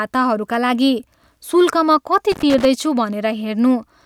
खाताहरूका लागि शुल्कमा कति तिर्दैछु भनेर हेर्नु